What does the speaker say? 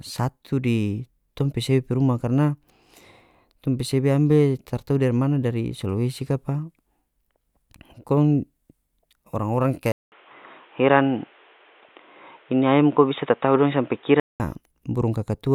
satu di tong pe sebe pe rumah karna tong pe sebe ambe taratau dari mana dari dari sulawesi kapa kong orang-orang kaya heran ini ayam ko bisa tatawa dong sampe kira burung kakatua